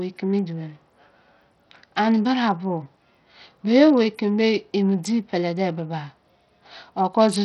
kimii duoni. Ani bara bo, be owei kimi be emo di pele de bi ha, o̱ ko zozo